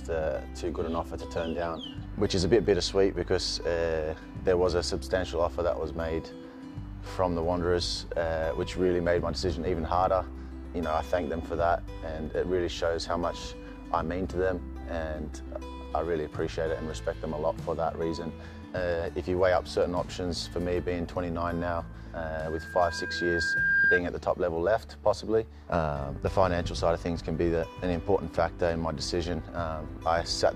uh, too good an offer to turn down, which is a bit bittersweet because uh, there was a substantial offer that was made from the Wanderers, uh, which really made my decision even harder. You know, I thank them for that and it really shows how much I mean to them and I really appreciate it and respect them a lot for that reason. Uh, if you weigh up certain options, for me being 29 now, uh, with five, six years being at the top level left, possibly, uh, the financial side of things can be the, an important factor in my decision. Um, I sat